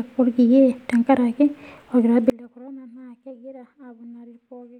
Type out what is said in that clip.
olkiye tenkaraki olkiribo le korona naa kegira aaponari pooki